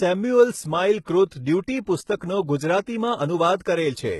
Samuel Smiles કૃત Duty પુસ્તકનો ગુજરાતીમાં અનુવાદ કરેલ છે.